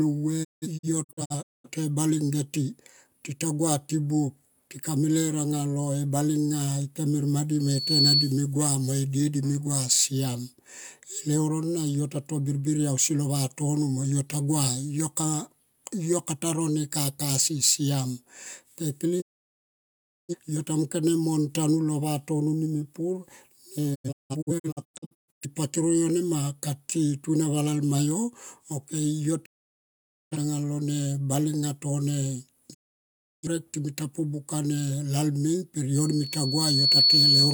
lo vue yo ta to bale nge ti. Tita gua ti buop yo kame ler aunga le bale nga ikem her madi e tenadi ediedi me gua siam. Eleuro na yo ta to birbiri ausi lo vatono mo yo ta gua. Yo kata ro ne kaka si siam. Kekiling yo tamun kone montanun lo vatono ni mepur ne labuhe lakap ti patoro yo nema kati tunia va lalmayo ok yo nga lone bale nga tone horek timi ta po buka ne lolma yo per yo nimin ta gua ta to e leuro